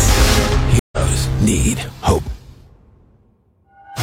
heroes need hope.